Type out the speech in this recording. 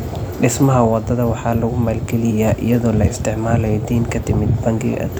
Dhismaha wadada waxaa lagu maalgeliyaa iyadoo la isticmaalayo deyn ka timid bangiga adduunka.